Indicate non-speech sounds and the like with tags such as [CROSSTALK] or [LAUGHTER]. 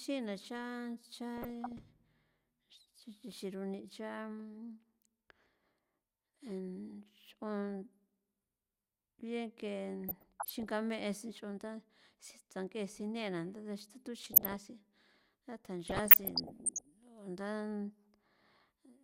ixina cha cha [NOISE] cha xirune ncha en nch'on bien que xingame' se se ch'unda si ts'ange sine na nda nda tu tu sindasi nda tancha sen nda